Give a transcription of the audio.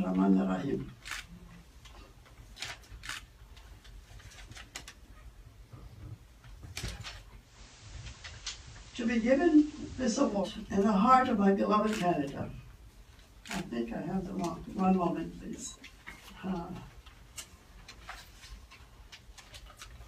Rahman Rahim. To be given this award in the heart of my beloved Canada. I think I have the wrong, one moment, please. Uh,